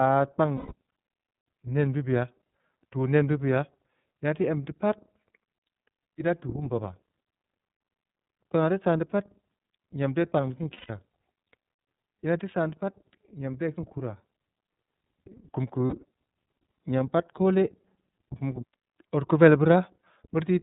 saa kpang nenbeu beya, tuu nen beu beyaa, ina teu em deu pat, ii daa tuu keun bobaa, kpangh ii teu ssan deu pat, nyam dai kpang deu keun keraa, ina teu san deu pat, nyam dai keun kura. ii kum keu nyam pat koole, ii kum keu odkuvel beuraa, meurii